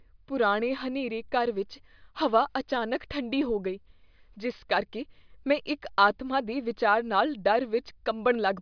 ਪੁਰਾਣੇ ਹਨੇਰੇ ਘਰ ਵਿੱਚ ਹਵਾ ਅਚਾਨਕ ਠੰਡੀ ਹੋ ਗਈ, ਜਿਸ ਕਰਕੇ ਮੈਂ ਇੱਕ ਆਤਮਾ ਦੇ ਵਿਚਾਰ ਨਾਲ ਡਰ ਵਿੱਚ ਕੰਬਣ ਲੱਗ